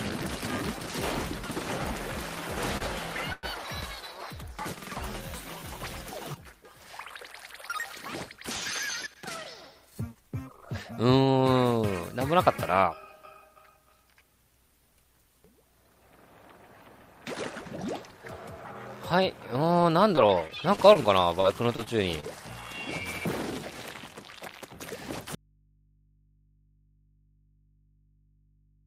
はい、うーん、なんだろう。なんかあるんかなバイクの途中に。う